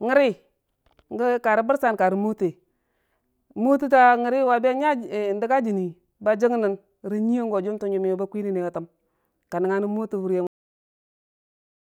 gəri karə bɨrsan karə mwote, mwo təta gyəriyu a be nya n'diya jiini ba jignən nən nyuiyangu a juntən jummiyu we ba kwinən na təm, ka nəngnganən mwote Faramu